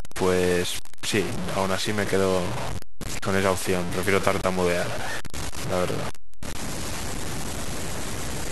pues sí, aún así me quedo con esa opción. Prefiero tartamudear, la verdad.